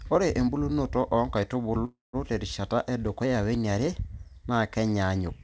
Ore embulunoto oo nkaitubulu terishata edukuya weniare naa kenyaanyuk.